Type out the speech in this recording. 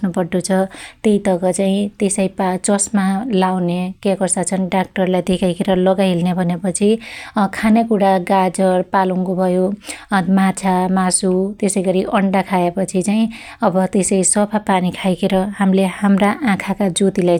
पड्डो छ । तेयइतक चाहि त्यसलाई चस्मा लाउन्या क्या कसा छन् डाक्टरलाई धेकाइखेर लगाइहेल्न्या भन्यापछि अखान्याकुणा गाजर पालंगो भयो अमाछा मासु त्यसैगरी अण्डा खाया पछि चाहि अब त्यसै सफा पानी खाइखेर हाम्ले हाम्रा आँखाका ज्वतीलाई